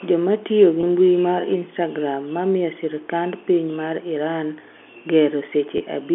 joma tiyo gi mbui mar istagram mamiyo sirikand piny ma Iran gero seche